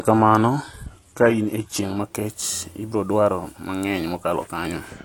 kamano ka in echieng' makech ibrodwaro mang'eny mokalo kanyo.